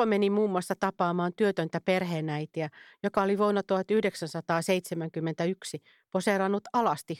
meni muun muassa tapaamaan työtöntä perheenäitiä, joka oli vuonna 1971 poseerannut alasti